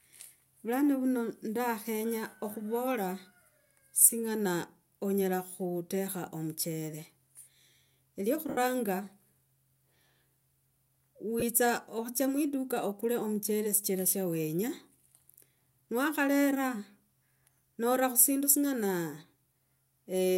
vulana vuno ndakhenya okhuvola singana onyela khuteka omuchele. Lyo khuranga, witsa okhutsia muiduka okule omuchele sichera sya wenya niwakholera nora khusindu singana